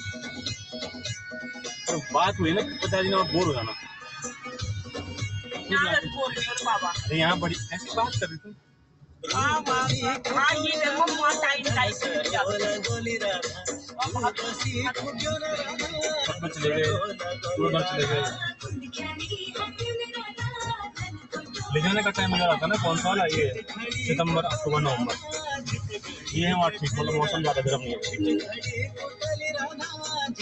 अरे बात हुई ना पिताजी ने बोर हो जाना अरे यहाँ बड़ी कैसी बात कर रही तुम हाँ ये देखो टाइम टाइम चले गए उधर चले गए ले जाने का टाइम रहा आता ना कौन सा वाला ये सितंबर अक्टूबर नवंबर ये है वहाँ ठीक मतलब मौसम ज़्यादा गर्म नहीं